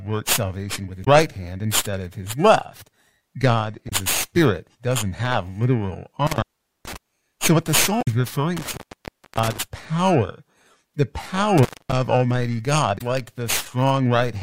worked salvation with right hand instead of his left. God is a spirit, he doesn't have literal So, what the psalmist is referring power the power of Almighty God like the strong right